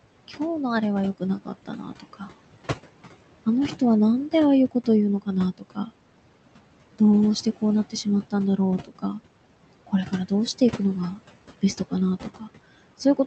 今日のあれは良くなかったなとか、あの人は何でああいうこと言うのかなとか、どうしてこうなってしまったんだろうとか、これからどうしていくのがベストかなとか、そういうこ